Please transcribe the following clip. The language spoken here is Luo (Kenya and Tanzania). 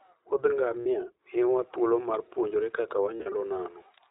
Wuodh ngamia miyowa thuolo mar puonjore kaka wanyalo nano.